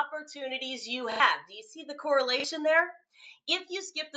opportunities you have. Do you see the correlation there? If you skip the